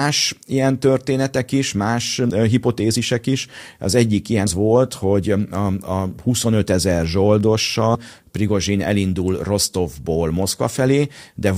más ilyen történetek is, más hipotézisek is. Az egyik ilyen az volt, hogy a, a 25 ezer zsoldossal Prigozsin elindul Rostovból Moszkva felé, de